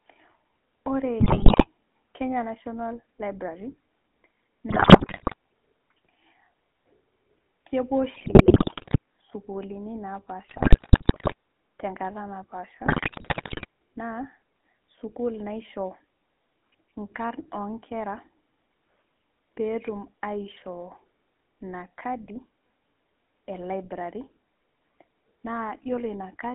Ore kenya national library naa kepuo oshi isukuulini napashapasha tenkata napasha naa sukuul naisho inkarn onkera pee etum aishoo inakadi elibrary naa yiolo inakadi